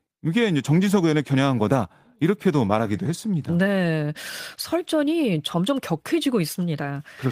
이게 이제 정진석 의원을 겨냥한 거다. 이렇게도 말하기도 했습니다. 네. 설전이 점점 격해지고 있습니다.